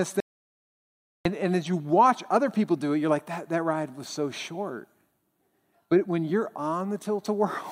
this thing, and, and as you watch other people do it, you're like, that, that ride was so short. But when you're on the tilt a whirl,